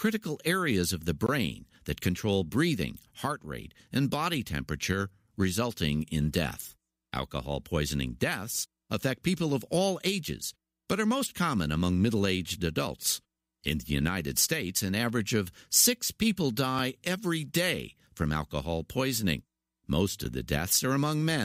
critical areas of the brain that control breathing, heart rate, and body temperature, resulting in death. Alcohol poisoning deaths affect people of all ages, but are most common among middle aged adults. In the United States, an average of six people die every day from alcohol poisoning. Most of the deaths are among men.